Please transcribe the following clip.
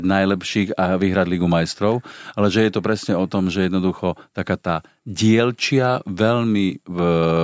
najlepších a vyhrať Ligu majstrov, ale že je to presne o tom, že jednoducho taká tá dielčia veľmi v,